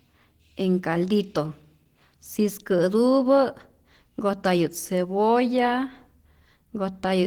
en caldito y kä'tupä nkojtayu't cebolla, nkojtayu't